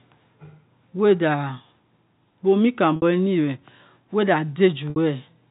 wē ē da de juweru